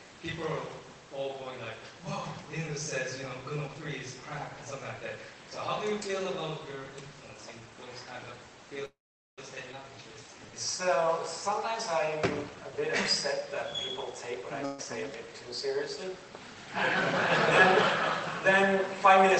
people are all going like, whoa, Linus says, you know, GNOME 3 is crap, and something like that. So how do you feel about your influence in those kind of fields that not interested in? So sometimes I'm a bit upset that people take what I say a bit too seriously. then, then five minutes